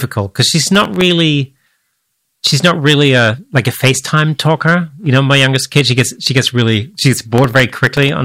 difficult because she's not really, she's not really a like a FaceTime talker. You know, my youngest kid, she gets she gets really she gets bored very quickly on